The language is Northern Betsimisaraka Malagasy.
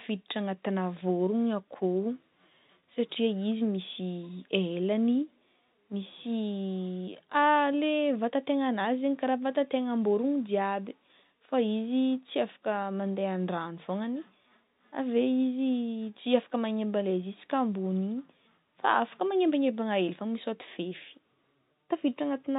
tafiditry agnatina vorogno akôho satria izy misy elany, misy ah- le vatan-tegnan'azy zegny karaha vatantegnam-borogno, jiaby fô izy tsy afaka mandeha an-dragno fognany, ave izy tsy afaka magnembagny jusk'ambony igny fa afaka magnembagnembana hely foagno misaoty fefy, tafiditry agnatina